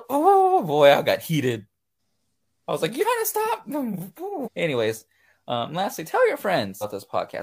Oh boy, I got heated. I was like, you're trying to stop. Anyways, um, lastly, tell your friends this podcast.